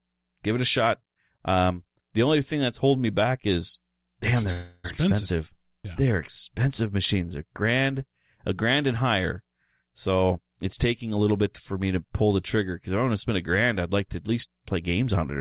give it a shot? Um, the only thing that's holding me back is, damn, they're expensive. expensive. Yeah. They're expensive machines. They're grand, a grand and higher. So it's taking a little bit for me to pull the trigger because I don't want to spend a grand. I'd like to at least play games on it or